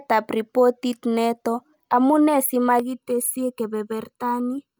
repotit neto, amune simakitesi keberberta ni